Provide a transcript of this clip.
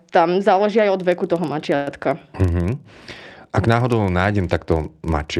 Tam záleží aj od veku toho mačiatka. Uh-huh. Ak náhodou nájdem takto mačiatko,